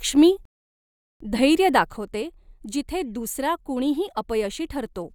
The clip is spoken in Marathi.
लक्ष्मी धैर्य दाखवते, जिथे दूसरा कुणीही अपयशी ठरतो.